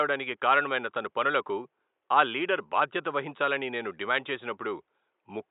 అవడానికి కారణమైన తన పనులకు ఆ లీడర్ బాధ్యత వహించాలని నేను డిమాండ్ చేసినప్పుడు